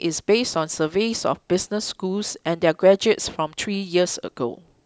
is based on surveys of business schools and their graduates from three years ago